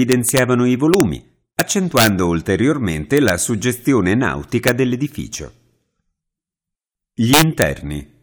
evidenziavano i volumi, accentuando ulteriormente la suggestione nautica dell'edificio. Gli interni.